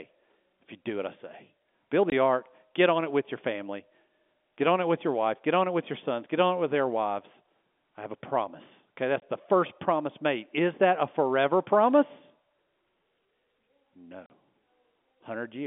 if you do what I say. Build the ark, get on it with your family, get on it with your wife, get on it with your sons, get on it with their wives. I have a promise. Okay, that's the first promise made. Is that a forever promise? No. 100